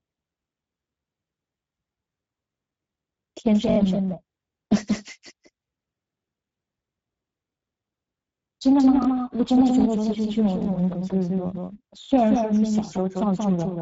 天生的。真的吗？我真的觉得，其实这种人格就是说，虽然说你小时候造就的